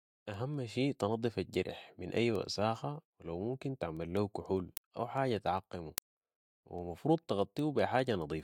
اهم شي تنضف الجرح من اي وساخة و لو ممكن تعمل ليو كحول او حاجة تعقمو و مفروض تغطيه بجاجة نضيفة